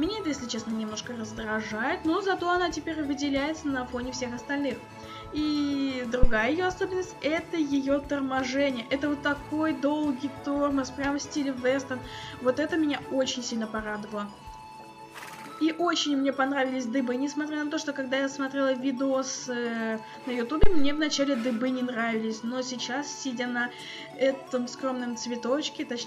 Меня это, если честно, немножко раздражает, но зато она теперь выделяется на фоне всех остальных. И другая ее особенность это ее торможение. Это вот такой долгий тормоз, прямо в стиле вестерн. Вот это меня очень сильно порадовало. И очень мне понравились дыбы, несмотря на то, что когда я смотрела видос э, на ютубе, мне вначале дыбы не нравились. Но сейчас, сидя на этом скромном цветочке, точнее